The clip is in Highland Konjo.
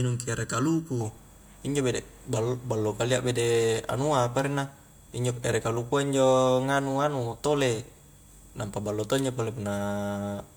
nginung ki ere kaluku, injo bede bal-ballo kalia bede anua apa arenna ere kalukua injo nganu-anu tole nampa ballo to injo pole punna